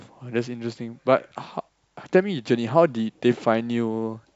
that's interesting but ha~ tell me actually how did they find you